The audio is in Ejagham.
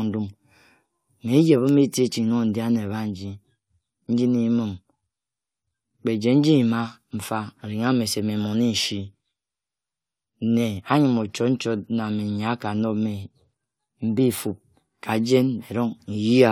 ndum. Mme eyebhim eti-eching nong ndi ano abhat-nji. Nji na eyim-m. Kpe jen nji iyima mfa. ndingha me se mme mmon-nsi. nne anyin ochot nchot na mme nyi aka nob mme mbe-efub ka jen erong nyia